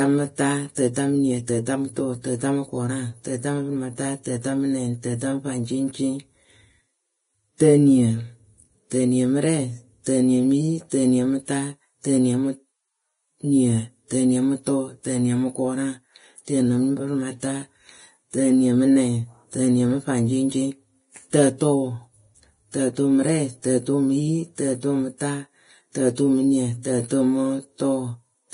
mɨ ta, tǝta mɨ niǝ, tǝta mɨ tʊʊ, tǝta mɨ kʊraŋ tǝta mɨ pɨrɩmata, tǝta mɨ nɛŋ, tǝta mɨ faŋceŋceŋ. tǝniǝ, tǝniǝ mɨ rɛɩ, tǝniǝ mɨ yi, tǝniǝ mɨ ta, tǝniǝ mɨ, niǝ, tǝniǝ mǝ tʊʊ, tǝniǝ mɨ kʊraŋ, tǝniǝ mɨ pɨrɩmata, tǝniǝ mɨ nɛŋ, tǝniǝ mɨ faŋceŋceŋ, tǝtʊʊ, tǝtʊʊ mɨ rɛɩ, tǝtʊʊ mɨ yi, tǝtʊʊ mɨ ta, tǝtʊʊ mɨ niǝ, tǝtʊʊ mɨ tʊʊ,